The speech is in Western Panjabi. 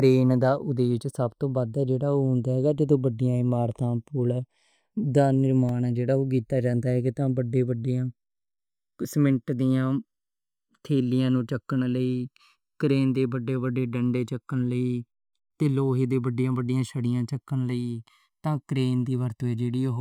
کرین دا یوز سب توں جدوں وڈیاں عمارتاں، پلّاں دا نِرمان جیہڑا کیتا جاندا، وڈیاں سیمنٹ دیاں تھیلیاں نوں چکّن لئی تے لوہے دیاں وڈیاں سریاں نوں چکّن لئی تاں کرین دی ورتوں وی جیہڑی